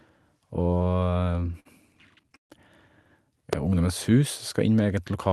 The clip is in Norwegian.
Og, ja, Ungdommens Hus skal inn med eget lokale,